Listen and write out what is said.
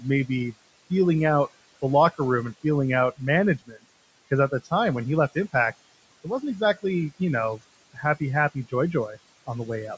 maybe feeling out the locker room and feeling out management. Because at the time when he left Impact, it wasn't exactly, you know, happy, happy, joy, joy on the way out